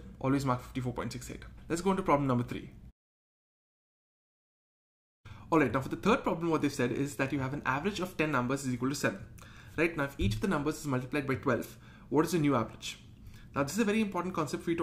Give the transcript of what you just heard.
always mark 54.68. Let's go on to problem number three. Alright, now for the third problem, what they've said is that you have an average of 10 numbers is equal to 7. Right, now if each of the numbers is multiplied by 12, what is the new average? Now this is a very important concept for you to